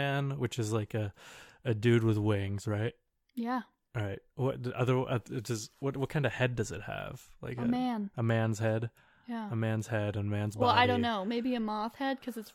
which is like a a dude with wings, right? Yeah. All right. What other? does uh, what? What kind of head does it have? Like a, a man. A man's head. Yeah. A man's head and man's well, body. Well, I don't know. Maybe a moth head because it's